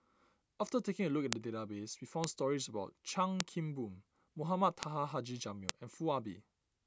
after taking a look at the database we found stories about Chan Kim Boon Mohamed Taha Haji Jamil and Foo Ah Bee